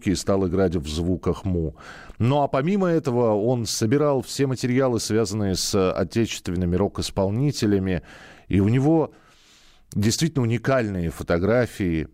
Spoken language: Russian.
и стал играть в звуках му. Ну а помимо этого он собирал все материалы, связанные с отечественными рок-исполнителями. И у него действительно уникальные фотографии